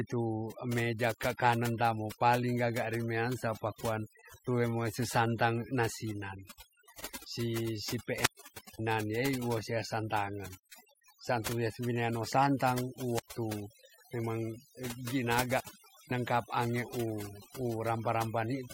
witu e meja ka kekanen tamo paling gaga rimean sapa kuan tu wemo si santang na sinan. si sipeen nasinan yei wo sian santangen. san tu weas winean wo santang wotu memang ginaga ailenengkap ange u- u rampa rampa nitu